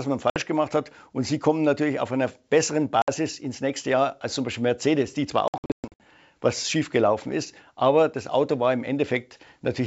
was man falsch gemacht hat und sie kommen natürlich auf einer besseren Basis ins nächste Jahr als zum Beispiel Mercedes, die zwar auch wissen, was schiefgelaufen ist, aber das Auto war im Endeffekt natürlich